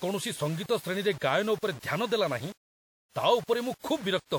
କୌଣସି ସଙ୍ଗୀତ ଶ୍ରେଣୀରେ ଗାୟନ ଉପରେ ଧ୍ୟାନ ଦେଲାନାହିଁ, ତା' ଉପରେ ମୁଁ ଖୁବ୍ ବିରକ୍ତ